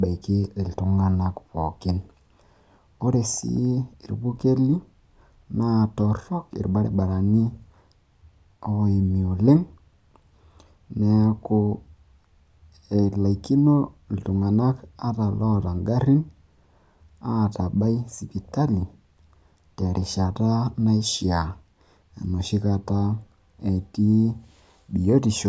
ebaiki iltunganak pookn. ore sii irpukeli naa tororok irbaribarani oleng'.neeku elaikino iltung'anak aatabai sipitali, tenkata naishaa tenkata